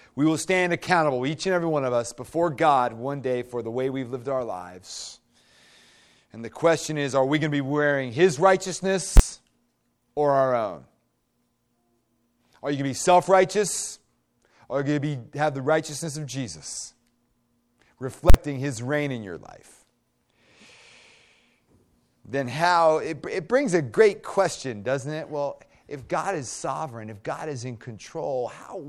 We will stand accountable, each and every one of us, before God one day for the way we've lived our lives. And the question is are we going to be wearing His righteousness or our own? Are you going to be self righteous or are you going to be, have the righteousness of Jesus, reflecting His reign in your life? then how? It, it brings a great question, doesn't it? Well, if God is sovereign, if God is in control, how,